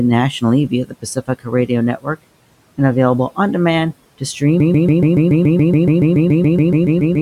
nationally via the Pacifica Radio Network and available on demand to stream